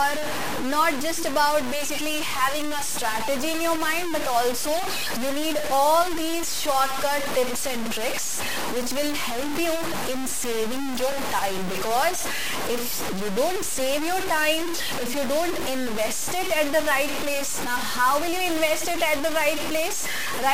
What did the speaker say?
or not just about basically having a strategy in your mind, but also you need all these shortcut tips and tricks which will help you in saving your time because if you don't save your time, if you don't invest it at the right place, now how will you invest it at the right place? Right